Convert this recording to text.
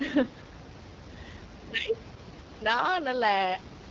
đó nên là